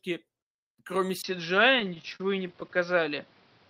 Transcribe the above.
кроме Сиджая ничего и не показали.